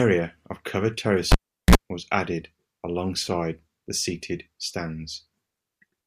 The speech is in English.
area of covered terracing was added alongside the seated stands.